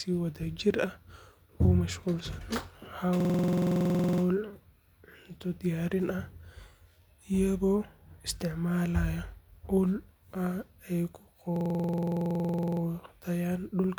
si wadajir ah ugu mashquulsan hawl cunto diyaarin ah iyagoo isticmaalaya ul ay ku qodayaan dhulka,